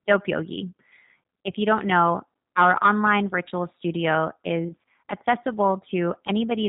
Dope Yogi. If you don't know, our online virtual studio is accessible to anybody